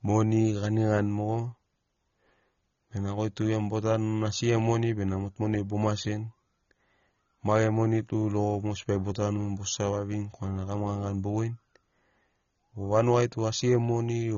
Moni ganigani mogo bena goi tu gemu bo tanuni as gemu moni bena motu monai bo maseni ma gemu moni tu logo mosbi ai bo tanuni bo savaivini korana gamu ganigani bo voini o vanugai tu asi gemu moni